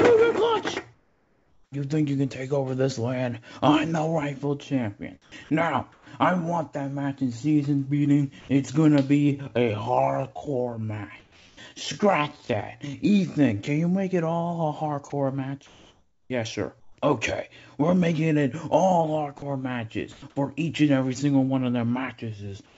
cougar clutch! You think you can take over this land? I'm the rightful champion. Now, I want that match in season beating. It's gonna be a hardcore match. Scratch that. Ethan, can you make it all a hardcore match? Yes, yeah, sure. Okay, we're making it all hardcore matches for each and every single one of their mattresses in the night.